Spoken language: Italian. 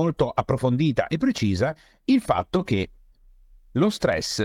molto approfondita e precisa il fatto che lo stress